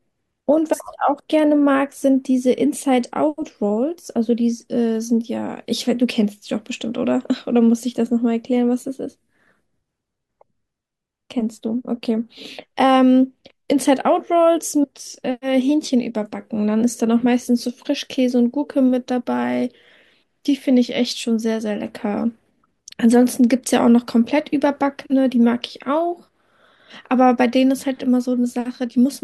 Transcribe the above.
Und was ich auch gerne mag, sind diese Inside-Out-Rolls. Also die äh, sind ja, ich, weiß, du kennst sie doch bestimmt, oder? Oder muss ich das nochmal erklären, was das ist? Kennst du, okay. Ähm, Inside-Out-Rolls mit äh, Hähnchen überbacken. Dann ist da noch meistens so Frischkäse und Gurke mit dabei. Die finde ich echt schon sehr, sehr lecker. Ansonsten gibt es ja auch noch komplett überbackene, die mag ich auch. Aber bei denen ist halt immer so eine Sache, die muss